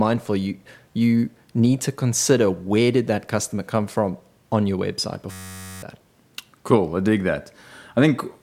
mindful. You, you need to consider where did that customer come from on your website before that. Cool. I dig that. I think